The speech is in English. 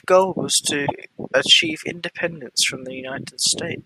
goal was to achieve independence from the United States.